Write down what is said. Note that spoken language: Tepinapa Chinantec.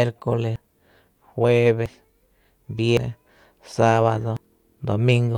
miércoles, jueves, viernes, sábado, domingo